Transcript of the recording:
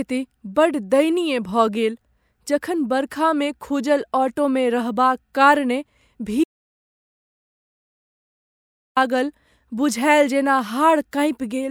स्थिति बड़ दयनीय भऽ गेल जखन बरखामे खूजल ऑटोमे रहबाक कारणे भिजि लागल बुझायल जेना हाड़ कांपि गेल।